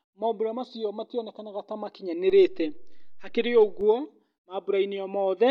mambura macio mationekanaga ta makinyanĩrĩte. Hakĩrĩ ũguo, mambura-inĩ o mothe,